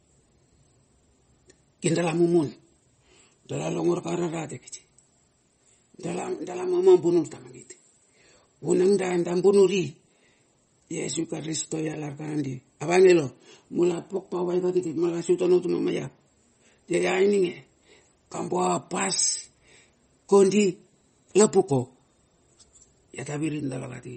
kirkir dala, mumun dala longor ka rarate kiti, dala mama bunur ta mangit. Vunang da bunuri iesu karisto ia lar ka ava ngelo, mula puak pa ovaika kiti, mula sut ono tuma maiap. Iai ninge? Kamba pas kondi, lapuko, ia ta virit dala kati,